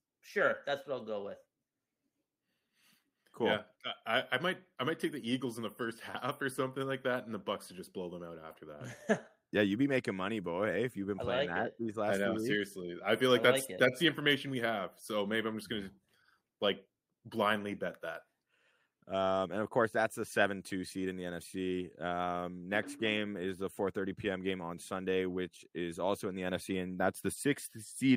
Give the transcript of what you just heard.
sure. That's what I'll go with. Cool. Yeah, I, I, might I might take the Eagles in the first half or something like that, and the Bucks to just blow them out after that. yeah, you be making money, boy. Hey, if you've been playing like that it. these last. I know, seriously. I feel like I that's like that's the information we have. So maybe I'm just gonna like blindly bet that. Um, and of course, that's the seven-two seed in the NFC. Um, next game is the 4:30 p.m. game on Sunday, which is also in the NFC, and that's the sixth-seeded